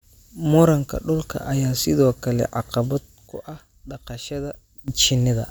Muranka dhulka ayaa sidoo kale caqabad ku ah dhaqashada shinida.